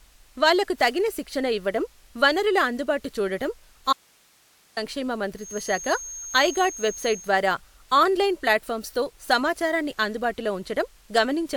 వాళ్ళకు తగిన శిక్షణ ఇవ్వటం, వనరుల అందుబాటు చూడటం, సంక్షేమ మంత్రిత్వశాఖ, ఐగాట్ వెబ్సైట్ ద్వారా ఆన్ లైన్ ప్లాట్ ఫామ్స్ తో సమాచారాన్ని అందుబాటులో ఉంచటం గమనించవచ్చు.